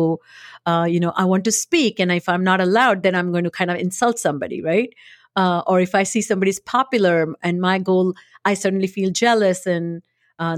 So, uh, you know, I want to speak, and if I'm not allowed, then I'm going to kind of insult somebody, right? Uh, or if I see somebody's popular and my goal, I suddenly feel jealous and uh,